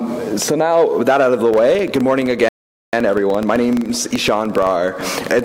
Um, so now that out of the way, good morning again, everyone. My name is Ishan Brar. It's